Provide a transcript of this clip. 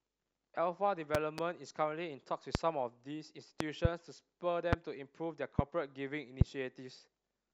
Alpha Development is currently in talks with some of these institutions to spur them to improve their corporate giving initiatives